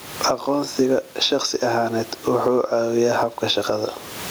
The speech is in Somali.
Aqoonsiga shakhsi ahaaneed wuxuu caawiyaa habka shaqada.